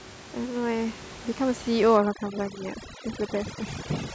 I don't know eh become the C_E_O of a company ah that's the best thing